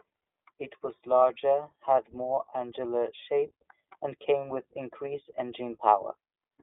It was larger, had a more angular shape, and came with increased engine power.